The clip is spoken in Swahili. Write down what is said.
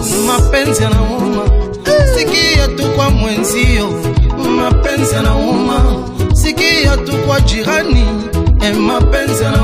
mapenzi yanauma, sikia tu kwa mwenzio, mapenzi yanauma, sikia tu kwa jirani, e mapenzi